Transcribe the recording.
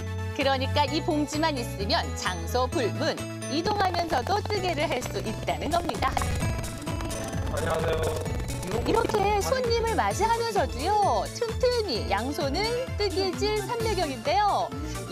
그러니까 이 봉지만 있으면 장소 불문, 이동하면서도 뜨개를 할 수 있다는 겁니다. 안녕하세요. 이렇게 뭐 손님을 맞이하면서도요 틈틈이 양손은 뜨개질 삼매경인데요